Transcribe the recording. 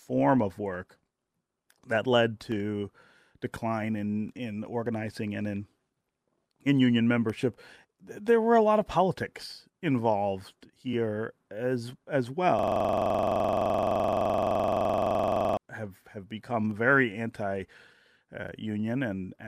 form of work that led to decline in in organizing and in in union membership there were a lot of politics involved here as as well have have become very anti uh, union and